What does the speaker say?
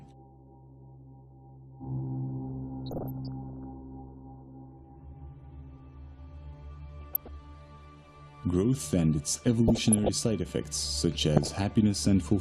Growth and its evolutionary side effects, such as happiness and